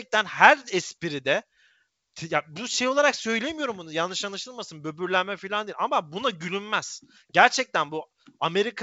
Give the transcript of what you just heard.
her espride ya bu şey olarak söylemiyorum bunu yanlış anlaşılmasın böbürlenme falan değil ama buna gülünmez. Gerçekten bu Amerika'nın